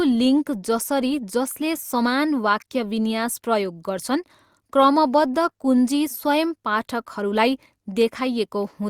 link जसरी जसले समान वाक्य विन्यास प्रयोग गर्छन्, क्रमबद्ध कुञ्जी स्वयं पाठकहरूलाई देखाइएको